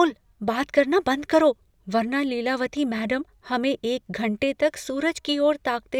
बात करना बंद करो, वरना लीलावती मैडम हमें एक घंटे तक सूरज की ओर ताकते